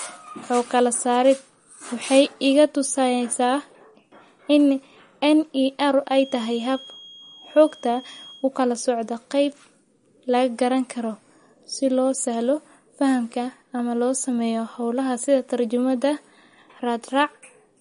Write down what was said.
Ka kala saarid waxay igatu saynaysaa in NER ay tahay hab xogta u kala socda. Qeyb la garan karo si loo saalo fahamka ama loo sameyo howlaha sida tarjumada raad rac